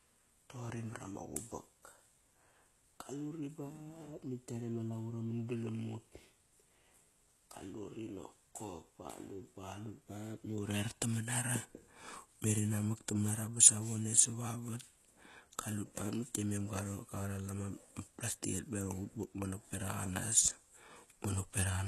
Toqori marama qubak. kaluri ba nakt klare ma lavo raman galam ut. Kaluri nokop, ba qalut ba bu rer taman nara. Utmerinamak tam nara ba savore sa vavat. Kalut ba nakt e mem garal ama plastic et berang ut but monak banas. Ut monak beraq